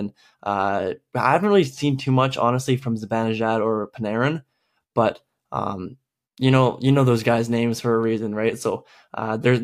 and uh, I haven't really seen too much honestly from Zibanejad or Panarin, but um, you know you know those guys' names for a reason, right? So uh, there's